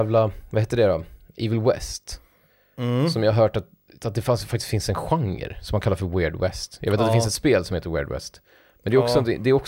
jävla, vad heter det då? Evil West. Mm. Som jag har hört att, att det fanns, faktiskt finns en genre som man kallar för Weird West. Jag vet ja. att det finns ett spel som heter Weird West. Men det är, också, ja. det är också